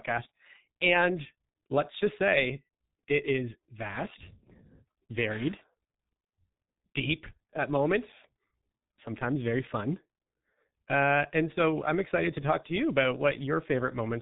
podcast and let's just say it is vast varied deep at moments sometimes very fun uh, and so i'm excited to talk to you about what your favorite moments